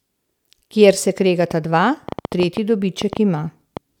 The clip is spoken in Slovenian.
Kjer se kregata dva, tretji dobiček ima.